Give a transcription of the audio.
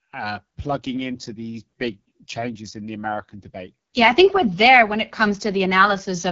are plugging into these big changes in the American debate? Yeah, I think we're there when it comes to the analysis